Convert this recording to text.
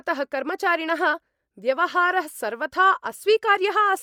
कर्मचारिणः व्यवहारः सर्वथा अस्वीकार्यः आसीत्।